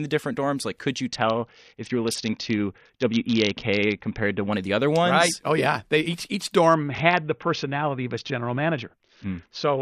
the different dorms? Like, could you tell if you were listening to WEAK compared to one of the other ones? Right. Oh yeah. They each each dorm had the personality of its general manager. Mm. So